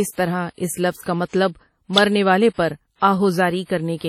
اس طرح اس لفظ کا مطلب مرنے والے پر آہوازاری کرنے کے